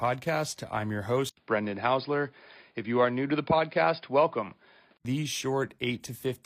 Podcast. I'm your host, Brendan Housler. If you are new to the podcast, welcome. These short 8 to 15